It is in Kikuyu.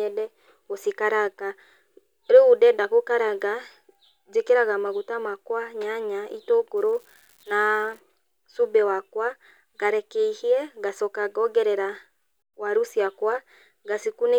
nyende gũcikaranga. Rĩu ndenda gũkaranga, njĩkĩraga maguta makwa, nyanya, itũngũrũ na cumbĩ wakwa, ngareke ihĩe ngacoka ngongerera waru ciakwa, ngacikunĩkĩra